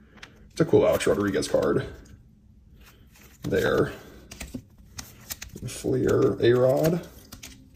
It's a cool Alex Rodriguez card. There. Fleer, A-Rod.